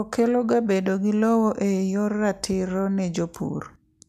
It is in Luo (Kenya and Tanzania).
keloga bedo gi lowo eyor ratiro ne jopur.